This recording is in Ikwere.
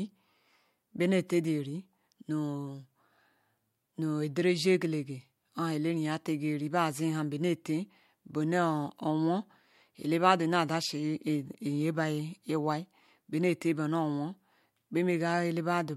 benete the eri nu ederezi egelege orh heh eleri-ya tege-eri bazi ham benete bene-owu elebadu na dashi eyeba lwai benete beno-owu beh mega ele badu